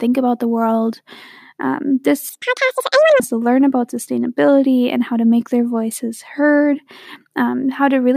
think about the world. Um, this podcast is for anyone who wants to learn about sustainability and how to make their voices heard, um, how to really